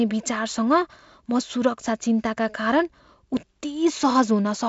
विचारसँग म सुरक्षा चिन्ताका कारण उति सहज हुन